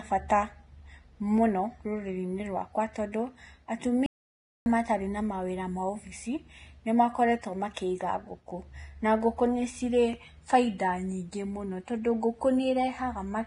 bata mũno rũrĩrĩ-inĩ rwakwa tondũ atumia matarĩ na mawĩra ma obici, nĩmakoretwo makĩiga ngũkũ. Na, ngũkũ nĩcirĩ bainda nyingĩ mũno, tondũ ngũkũ nĩĩrehaga